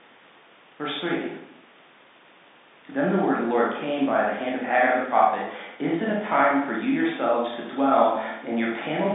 Verse 3 Then the word of the Lord came by the hand of Haggai the prophet Is it a time for you yourselves to dwell in your paneled